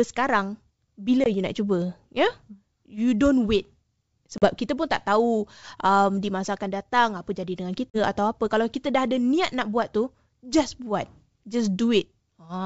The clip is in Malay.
sekarang, bila you nak cuba? Yeah? You don't wait. Sebab kita pun tak tahu um, di masa akan datang apa jadi dengan kita atau apa. Kalau kita dah ada niat nak buat tu, just buat. Just do it.